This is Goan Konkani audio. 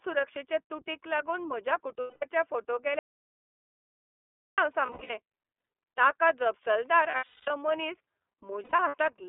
सुरक्षेचे तूटीक लागून म्हज्या कुटुंबाचे फोटो गेले हांव सामकें. ताका जपसालदार आशिल्लो मनीस म्हज्या हाताक